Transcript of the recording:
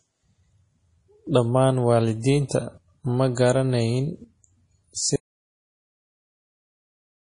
Dhammaan waalidiinta ma garaneyn sida carruurtooda.